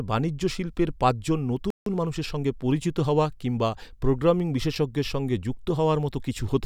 বাণিজ্যশিল্পে পাঁচ জন নতুন মানুষের সঙ্গে পরিচিত হওয়া কিংবা প্রোগ্রামিং বিশেষজ্ঞের সঙ্গে যুক্ত হওয়ার মতো কিছু হতে